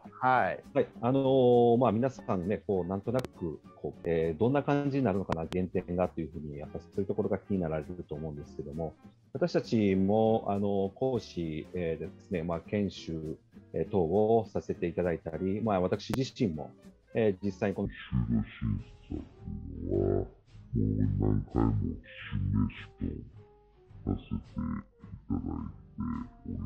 はい。はい、あのー、まあ、皆さんね、こう、なんとなく、こう、えー、どんな感じになるのかな、原点がというふうに、やっぱりそういうところが気になられると思うんですけども、私たちも、あの、講師、えー、でですね、まあ、研修、えー、等をさせていただいたり、まあ、私自身も、えー、実際にこの就労審査というのは、もう何回もシミュレーションさせていただいており